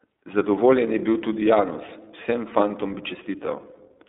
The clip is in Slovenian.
Zadovoljen je bil tudi Janus: "Vsem fantom bi čestital.